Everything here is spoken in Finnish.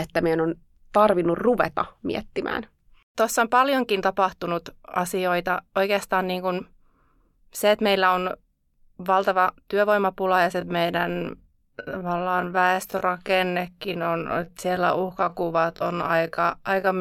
että meidän on tarvinnut ruveta miettimään? Tuossa on paljonkin tapahtunut asioita. Oikeastaan niin kuin se, että meillä on valtava työvoimapula ja se meidän tavallaan väestörakennekin on, että siellä uhkakuvat on aika, aika